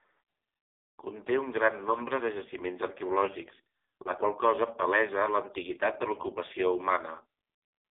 Conté un gran nombre de jaciments arqueològics, la qual cosa palesa l'antiguitat de l'ocupació humana.